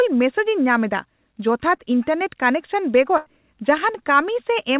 Message ᱤᱧ ᱧᱟᱢ ᱮᱫᱟ ᱾ ᱡᱚᱛᱷᱟᱛ ᱤᱱᱴᱟᱨᱱᱮᱴ ᱠᱟᱱᱮᱠᱥᱚᱱ ᱵᱮᱜᱚᱨ ᱡᱟᱦᱟᱱ ᱠᱟᱹᱢᱤ ᱥᱮ